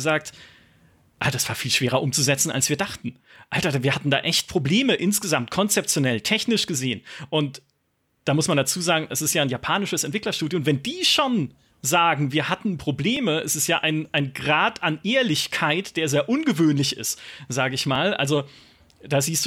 gesagt, Alter, ah, das war viel schwerer umzusetzen, als wir dachten. Alter, wir hatten da echt Probleme insgesamt, konzeptionell, technisch gesehen. Und da muss man dazu sagen, es ist ja ein japanisches Entwicklerstudio. Und wenn die schon sagen, wir hatten Probleme, es ist ja ein, ein Grad an Ehrlichkeit, der sehr ungewöhnlich ist, sage ich mal. Also da siehst